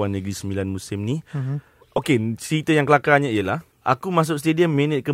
Negeri Sembilan musim ni. Uh-huh. Okey, cerita yang kelakarnya ialah aku masuk stadium minit